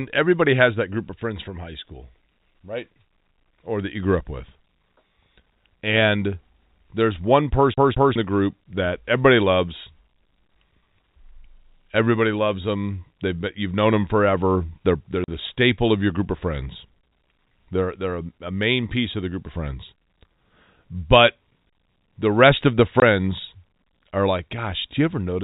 everybody has that group of friends from high school, right? Or that you grew up with. And there's one person the group that everybody loves. Everybody loves them. They've been, you've known them forever. They're they're the staple of your group of friends. They're they're a, a main piece of the group of friends. But the rest of the friends are like, gosh, do you ever